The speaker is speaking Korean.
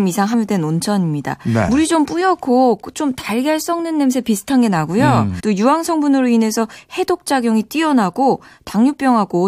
이상 함유된 온천입니다. 네. 물이 좀 뿌옇고 좀 달걀 썩는 냄새 비슷한 게 나고요. 음. 또 유황 성분으로 인해서 해독 작용이 뛰어나고 당뇨병하고